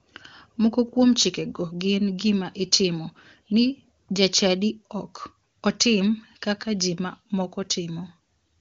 Moko kuom chikego gin gima itimo ni jachadi ok otim kaka ji ma moko timo